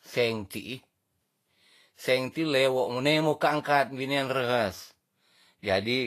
seng ti'i seng ti lewo nemo ne ka angkat minen reres jadi